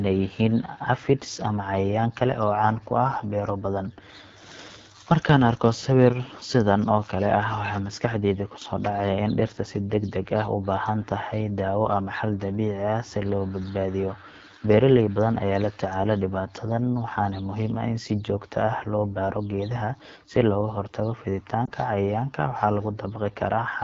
inay yihiin aphids ama cayayaan kale oo caan ku ah beero badan. Markaan arko sawir sidan oo kale ah, waxaa maskaxdayda ku soo dhacaya in dhirta si degdeg ah u baahan tahay daawo ama xal dabiici ah si loo badbaadiyo. Beeraley badan ayaa la tacaala dhibaatadan, waxaana muhiim ah in si joogto ah loo baadho geedaha si looga hortago fiditaanka cayayaanka. Waxaa lagu dabaqi karaa